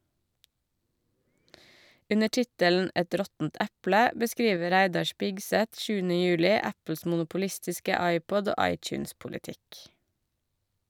Under tittelen "Et råttent eple" beskriver Reidar Spigseth 7.juli Apples monopolistiske iPod- og iTunes-politikk.